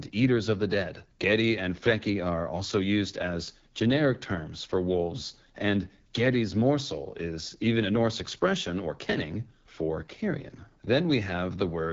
eaters of the dead. Geri and Freki are also used as generic terms for wolves, and Geri's morsel is even a Norse expression or kenning for carrion. Then we have the word